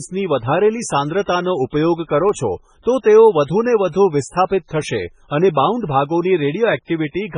વધારેલી સાંદ્રતાનો ઉપયોગ કરો છો તો તેઓ વધુને વધુ વિસ્થાપિત થશે અને બાઉન્ડ ભાગોની રેડિયોઍક્ટિવિટી